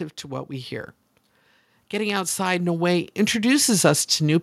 to what we hear. Getting outside in a way introduces us to new